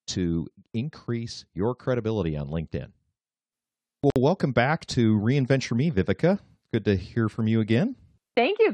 to increase your credibility on LinkedIn. Well, welcome back to Reinventure Me, Viveka. Good to hear from you again. Thank you.